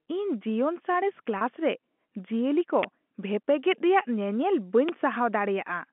ᱤᱧ ᱡᱤᱭᱚᱱᱥᱟᱬᱮᱥ ᱠᱞᱟᱥ ᱨᱮ ᱡᱤᱭᱟᱹᱞᱤ ᱠᱚ ᱵᱷᱮᱯᱮᱜᱮᱫ ᱨᱮᱭᱟᱜ ᱧᱮᱱᱮᱞ ᱵᱟᱹᱧ ᱥᱟᱦᱟᱶ ᱫᱟᱲᱮᱭᱟᱜᱼᱟ ᱾